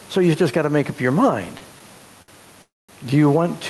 So you've just got to make up your mind. Do you want